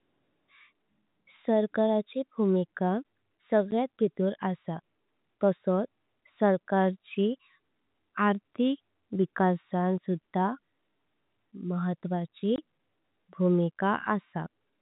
सरकाराची भूमिका सगळ्यात भितूर आहे। तसोत सरकाराची आर्थिक विकासण सुधा। महत्वाची भूमिका आहे